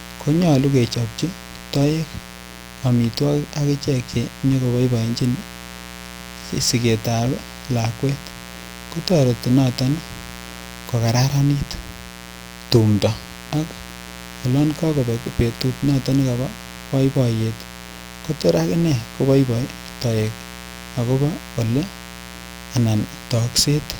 konyolu kechopchi toek omitwokik akichek che nyikoboiboichin siketab lakwet kotoreti noton kokararanit tumdo ak olon kakobek betut noton nebo boiboiyet kotor akine koboiboi toek akobo ole anan tokset